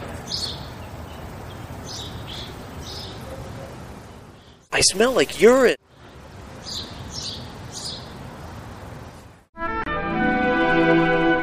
I smell like urine.